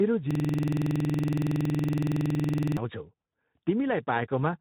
मेरो ल्याउँछौ। तिमीलाई पाएकोमा